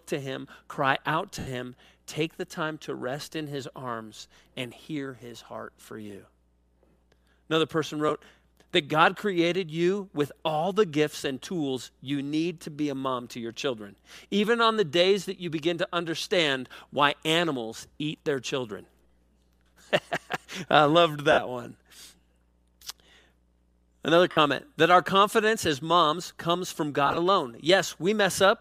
to Him, cry out to Him, take the time to rest in His arms and hear His heart for you. Another person wrote, that God created you with all the gifts and tools you need to be a mom to your children, even on the days that you begin to understand why animals eat their children. I loved that one. Another comment that our confidence as moms comes from God alone. Yes, we mess up.